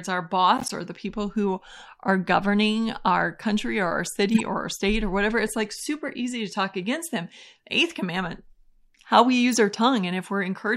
it's our boss or the people who are governing our country or our city or our state or whatever. It's like super easy to talk against them. Eighth commandment how we use our tongue and if we're encouraging